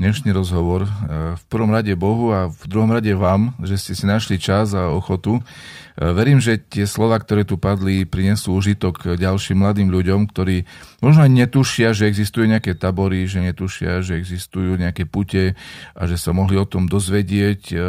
dnešný rozhovor. E, v prvom rade Bohu a v druhom rade vám, že ste si našli čas a ochotu. E, verím, že tie slova, ktoré tu padli, prinesú užitok ďalším mladým ľuďom, ktorí možno aj netušia, že existujú nejaké tabory, že netušia, že existujú nejaké pute a že sa mohli o tom dozvedieť e,